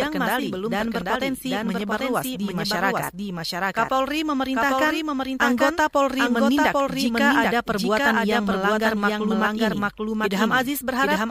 yang masih belum terkendali dan berpotensi menyebar luas di masyarakat. Kapolri memerintahkan anggota Polri menindak jika ada perbuatan yang melanggar maklumat ini. Idham